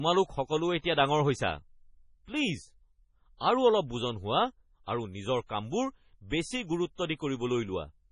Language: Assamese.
তোমালোক সকলো এতিয়া ডাঙৰ হৈছা! প্লিজ আৰু অলপ বুজন হোৱা আৰু নিজৰ কামবোৰ বেছি গুৰুত্ব দি কৰিবলৈ লোৱা।